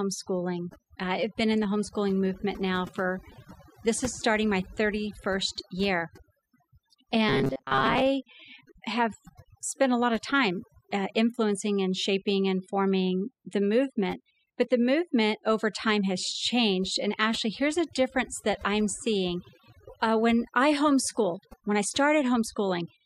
homeschooling. I've been in the homeschooling movement now for this is starting my 31st year. And I have spent a lot of time uh, influencing and shaping and forming the movement. But the movement over time has changed. And Ashley, here's a difference that I'm seeing. Uh, when I homeschooled, when I started homeschooling,